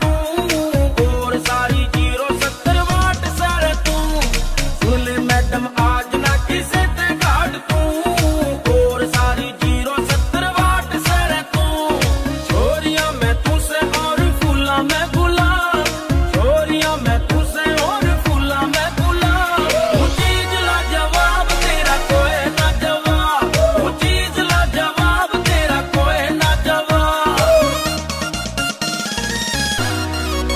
I'm not